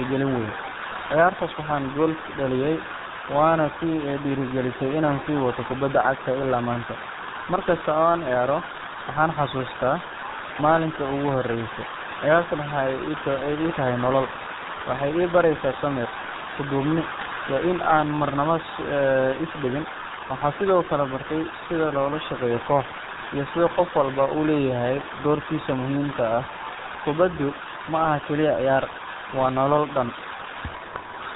dhiirrigelin weyn. Ciyaartaas waxaan gool dhaliyay, waana tii i dhiirrigelisay inaan sii wato kubadda cagta ilaa maanta. Markasta oo aan ciyaaro, waxaan xasuustaa maalintii ugu horreysay. Ciyaartu waxay ii tahay nolol, waxay i baraysaa samir, isku-duubni, iyo in aan marnaba is dhiibin. Waxaan sidoo kale bartay sida loola shaqeeyo koox, iyo sida qof walba u leeyahay doorkiisa muhiimka ah. Kubaddu ma aha oo keliya ciyaar, waa nolol dhan